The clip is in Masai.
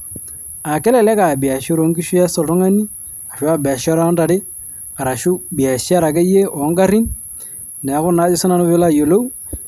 Kelelek aa biashara oonkishu ees oltungani, ashu biashara oontare ashu akeyie biashara oongarin,